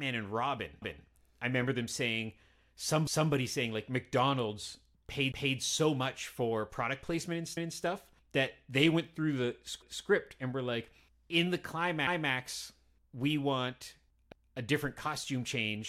and Robin. I remember them saying, somebody saying, like, McDonald's paid so much for product placement and stuff that they went through the script and were like, in the climax, we want a different costume change